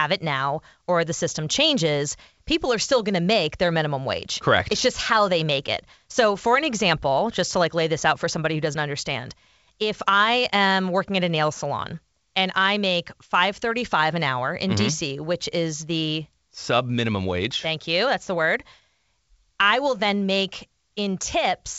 it now or the system changes, people are still going to make their minimum wage. Correct. It's just how they make it. So, for an example, just to like lay this out for somebody who doesn't understand, if I am working at a nail salon and I make 5.35 an hour in mm-hmm. DC, which is the sub minimum wage. Thank you. That's the word. I will then make in tips